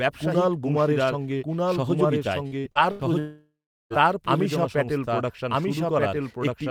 ব্যবসায়িক অংশীদার কুণাল গুমারের সঙ্গে সহযোগিতায় তাঁর প্রযোজনা আমিশা প্যাটেল প্রোডাকশন শুরু করার একটি